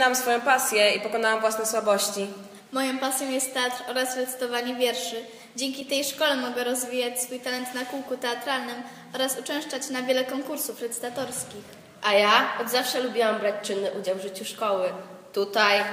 swoją pasję i pokonałam własne słabości. Moją pasją jest teatr oraz recytowanie wierszy. Dzięki tej szkole mogę rozwijać swój talent na kółku teatralnym oraz uczęszczać na wiele konkursów recytatorskich. A ja od zawsze lubiłam brać czynny udział w życiu szkoły. Tutaj